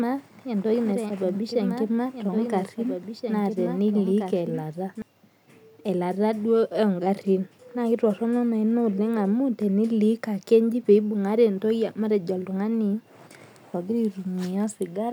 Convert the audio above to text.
Ore enkima entoki naisababisha enkima togarrin na teni leak eilata. Eilata duo ogarrin. Na kitorrono naa ina oleng amu teni leak ake iji peibung'are entoki matejo oltung'ani, ogira aitumia osigara,